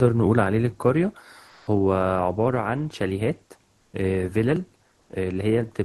نقول عليه للقرية هو عبارة عن شاليهات آه، فيلل آه، اللي هي